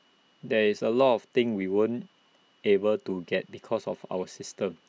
there is A lot of things we weren't able to get because of our system